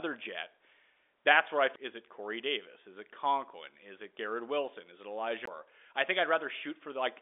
jet, that's where I find Is it Corey Davis? Is it Conklin? Is it Garrett Wilson? Is it Elijah Moore? I think I'd rather shoot for the, like